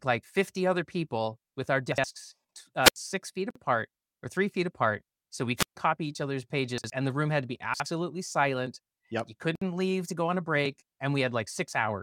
like 50 other people with our desks uh, six feet apart or three feet apart. So we copy each other's pages. And the room had to be absolutely silent. Yep. You couldn't leave to go on a break. And we had like six hours.